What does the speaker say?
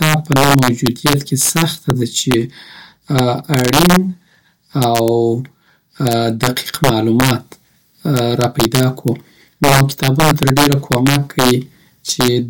په نه موجودیت کی سخته ده چی اړین او دقیق معلومات راپیدا کو نو کتابونه ترډیره کومک کیی چی